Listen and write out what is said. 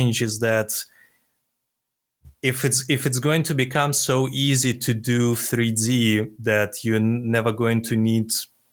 is that if it's if it's going to become so easy to do 3D that you're never going to need